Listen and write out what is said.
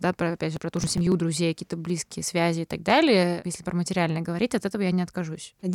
да, про, опять же, про ту же семью, друзей, какие-то близкие связи и так далее. Если про материальное говорить, от этого я не откажусь.